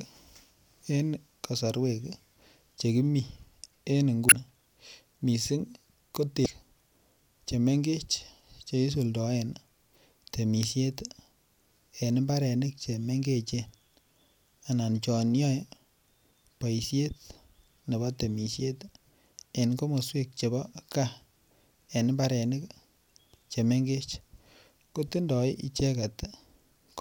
en kasarwek che kimi en ngunii mising' ko che mengech che isuldaen temishet en mbarenik che mengechen anan chon yaei poishet nebo temishet en komaswek chebo kaa eng mbarenik che mengech. Ko tindoi icheget